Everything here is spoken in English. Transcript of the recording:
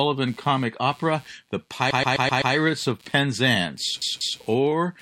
Sullivan comic opera, The Pirates of Penzance, or